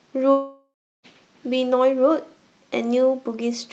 Rhu Benoi Road and New Bugis